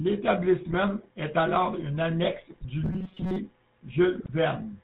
L'établissement est alors une annexe du lycée Jules-Verne.